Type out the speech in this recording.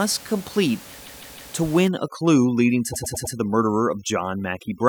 must complete to win a clue leading to the murderer of John Mackey